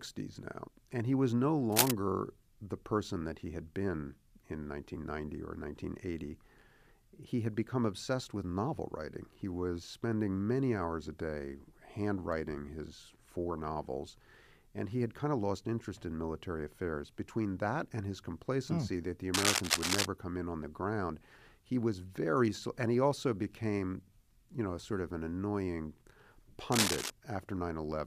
60s now, and he was no longer the person that he had been in 1990 or 1980, he had become obsessed with novel writing. He was spending many hours a day handwriting his four novels, and he had kind of lost interest in military affairs. Between that and his complacency mm. that the Americans would never come in on the ground, he was very, and he also became, you know, sort of an annoying pundit after 9 11,